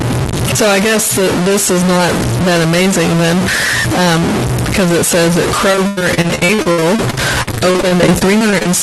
So I guess that this is not that amazing then, because um, it says that Kroger in April opened a